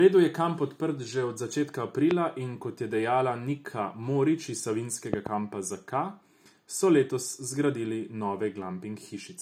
Bledu je kamp odprt že od začetka aprila, in kot je dejala Nika Morič iz Savinega kampa Zaka, so letos zgradili nove glamping hišice.